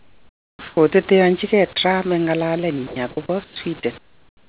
Koteteanchigei Trump eng ng'alalenyi akobo Sweden